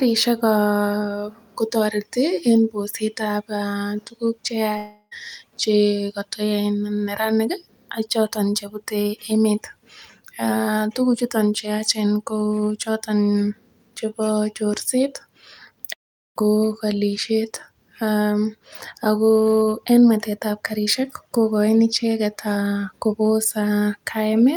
karisiek kotoreti en boset ab tuguk cheyach chekotoyoe neranik ih ak choton chebute emet tuguk chuton cheyachen ko choton chebo chorset ko kolisiet ako en mwetet ab karisiek ko koin icheket kobos kaemet